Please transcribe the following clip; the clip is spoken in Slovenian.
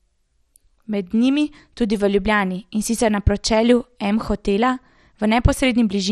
Med njimi tudi v Ljubljani, in sicer na pročelju M Hotela, v neposredni bližini